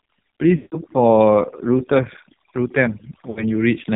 please look for Ruthanne when you reach